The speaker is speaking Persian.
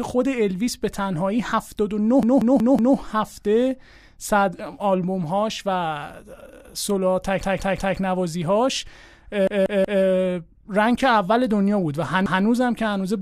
خود الویس به تنهایی 79 هفته صد آلبوم هاش و سولا تکنوازی هاش رنک اول دنیا بود و هنوزم که هنوز